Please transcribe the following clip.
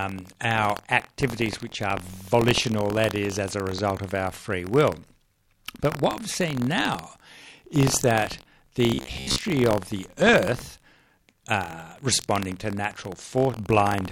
um, our activities which are volitional, that is, as a result of our free will. But what we've seen now is that the history of the earth. Uh, responding to natural for- blind